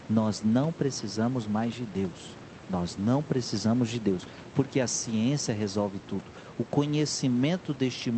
Nós não precisamos mais de Deus. Nós não precisamos de Deus, porque a ciência resolve tudo. O conhecimento deste